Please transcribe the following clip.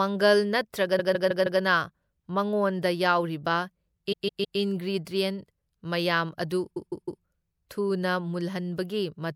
ꯃꯪꯒꯜ ꯅꯠꯇ꯭ꯔꯒꯅ ꯃꯉꯣꯟꯗ ꯌꯥꯎꯔꯤꯕ ꯏꯟꯒ꯭ꯔꯤꯗ꯭ꯌꯟꯠ ꯃꯌꯥꯥꯝ ꯑꯗꯨ ꯊꯨꯅ ꯃꯨꯜꯍꯟꯕꯒꯤ